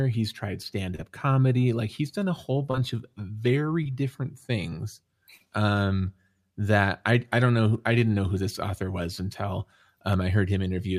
He's tried stand up comedy. Like he's done a whole bunch of very different things. Um, that I, I don't know. I didn't know who this author was until um, I heard him interviewed